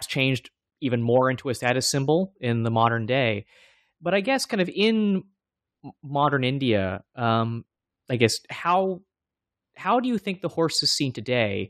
changed even more into a status symbol in the modern day. But I guess kind of in modern India, um, I guess how how do you think the horse is seen today?